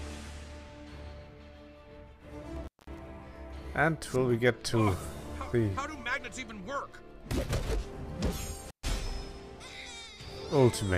Until we get to the... How, do magnets even work? Ultimate.